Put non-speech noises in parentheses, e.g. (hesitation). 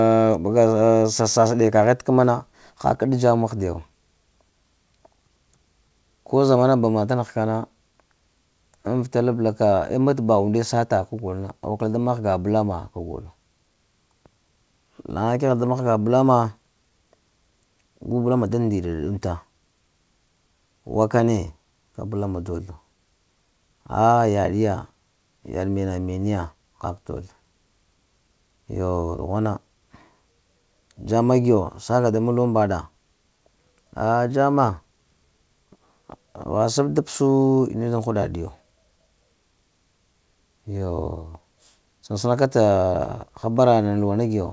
bəga zəh sassa sas ɗe kaghe t’ kəma na hal kəɗ dzama ahde wo. Ko zamana bama ta nəgh ka na, ŋ vita labla ka m matba unde sata kagol na awa kəla da mahga bəlama kagol. Laŋa kəghel da mahga bəlama, gu bəlama da ndi-ɗa-ɗa-ɗunta, waka ne, ka bulama dozlo (hesitation) yaɗiya yaɗ mena-men ya kaka dozlo, yooh ɗughwana eyo dzama giyo sa ka da mulwaŋ mbaɗa, (hesitation) dzama, va sab da p'suu ina daŋ huɗa ɗi yo. eyo səŋsəna ka t’ habara nana luwa na giyo?